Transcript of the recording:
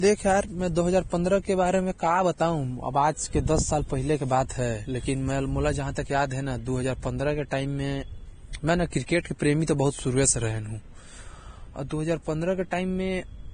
दु हजार पंद्रह हर आज से दस साल पहले रहिस। मोके जहा तक याद हवे ओ समय म क्रिकेट प्रेमी रहेन अउ ओ